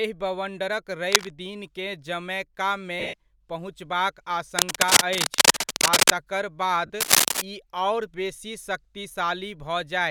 एहि बवण्डरक रविदिनकेँ जमैकामे पहुँचबाक आशङ्का अछि आ तकरबाद ई आओर बेसी शक्तिशाली भऽ जायत